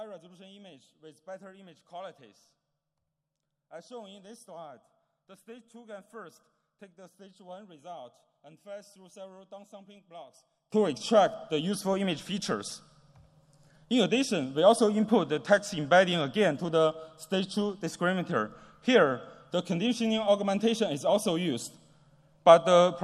resolution image with better image qualities. As shown in this slide, the stage two GAN first take the stage one result and fast through several downsampling blocks to extract the useful image features. In addition, we also input the text embedding again to the stage 2 discriminator. Here, the conditioning augmentation is also used, but the